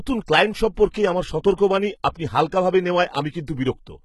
নতুন ক্লায়েন্ট সম্পর্কে আমার সতর্কবাণী আপনি হালকাভাবে নেওয়ায় আমি কিন্তু বিরক্ত।